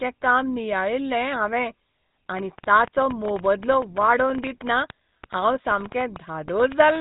काम नियाळिल्लें हांवें आनी ताचो मोबदलो वाडोवन दितना हांव सामकें धादोस जाल्लें.